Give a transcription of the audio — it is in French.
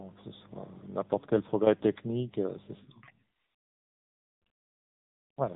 hein. Que ce soit n'importe quel progrès technique, euh, c'est ça. Ouais.